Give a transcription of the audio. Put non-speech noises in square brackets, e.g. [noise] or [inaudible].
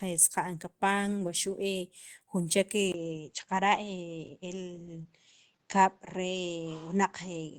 saqa'n kapan, waxu' [hesitation] jun chek [hesitation] xaqara' [hesitation] el kaab' re li wunaq